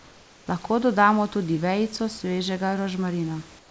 Lahko dodamo tudi vejico svežega rožmarina.